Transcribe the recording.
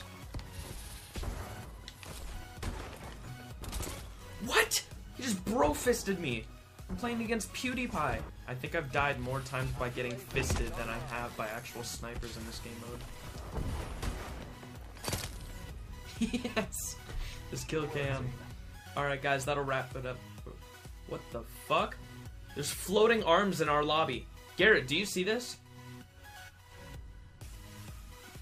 What? He just bro-fisted me. I'm playing against PewDiePie. I think I've died more times by getting fisted than I have by actual snipers in this game mode. yes! This kill cam. Alright guys, that'll wrap it up. What the fuck? There's floating arms in our lobby. Garrett, do you see this?